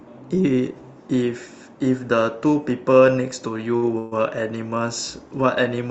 it if if the two people next to you were animals what animals